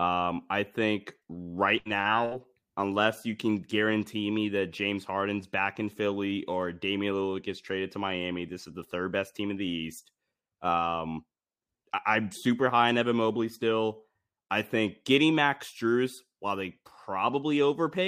Um, I think right now unless you can guarantee me that James Harden's back in Philly or Damian Lillard gets traded to Miami, this is the third best team in the East. Um, I- am super high on Evan Mobley still. I think getting Max Strus, while they probably overpaid,